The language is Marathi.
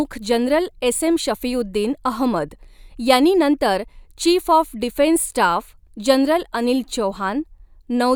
जनरल एसएम शफीऊद्दीन अहमद यांनी नंतर chief of defence staff general Anil Chauhan,